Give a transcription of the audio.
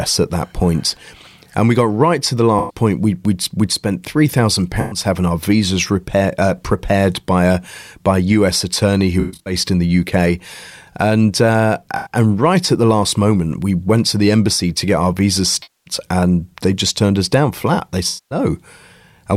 at that point. And we got right to the last point. We, would we'd spent three thousand pounds having our visas repair, uh, prepared by a by a US attorney who was based in the UK, and uh, and right at the last moment, we went to the embassy to get our visas stamped, and they just turned us down flat. They no. And